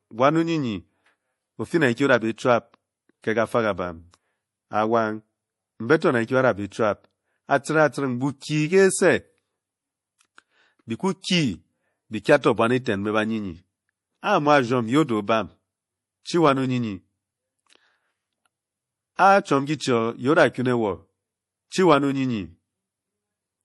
wan onyinyin o-fe ne nki o-da be e-chuap ke ka fagabang, a-wangi, mbe to mbe ne nki ba da be chuap, a-tcenyring a-cenying, bukyii nbukese be ku kyi be kye to buen mbe ba nyinyin. a-a-mu a-wrom ye o-da e-bam? Chi wan nyinyin. a-choum ki chi o ye o-da kwu ne wo? Chi wan nyinyin.